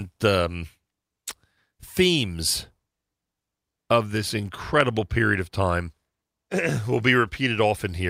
um, themes of this incredible period of time will be repeated often here,